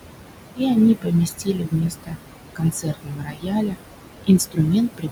и они поместили вместо концертного рояля, инструмент,